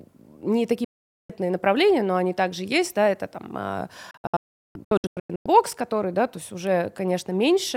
не такие приоритетные направления, но они также есть, да, это там э, э, тот же Крагенобокс, который, да, то есть уже, конечно, меньше,